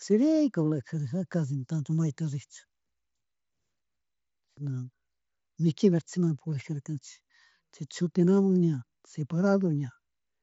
shirikkarjaka kashi tanto mayta rishuk, chisna michina china purijarkanchi chayta shutinamun ña separado ña,